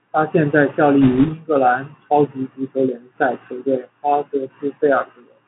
他现在效力于英格兰超级足球联赛球队哈德斯菲尔德。